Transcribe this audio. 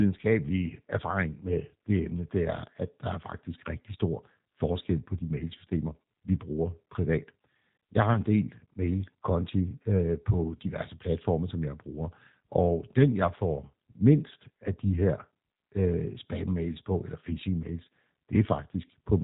videnskabelige erfaring med det emne, det er, at der er faktisk rigtig stor forskel på de mailsystemer, vi bruger privat. Jeg har en del mail-konti øh, på diverse platforme, som jeg bruger, og den, jeg får mindst af de her øh, spam-mails på, eller phishing-mails, det er faktisk på